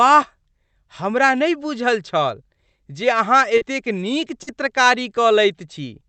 वाह! हमरा नहि बूझल छल जे अहाँ एतेक नीक चित्रकारी कऽ लैत छी!